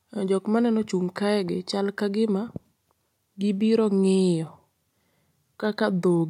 jok maneno ochung' kaegi chal kagima gibiro ng'iyo kaka